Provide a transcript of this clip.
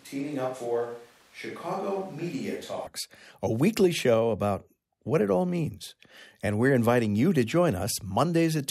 teaming up for Chicago Media Talks, a weekly show about what it all means. And we're inviting you to join us Mondays at